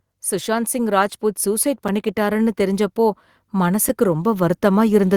Sushant Singh Rajput suicide பண்ணிக்கிட்டாருன்னு தெரிஞ்சப்போ மனசுக்கு ரொம்ப வருத்தமா இருந்தது.